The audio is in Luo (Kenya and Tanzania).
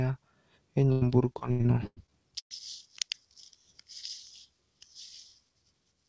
e nyamburkonino.